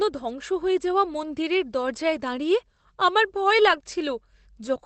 ধ্বংস হয়ে যাওয়া মন্দিরের দরজায় দাঁড়িয়ে আমার ভয় লাগছিল যখন